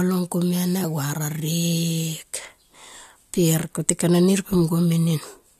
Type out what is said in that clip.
valong komia na gua ra rek per kotik ana nir pe mung komun menien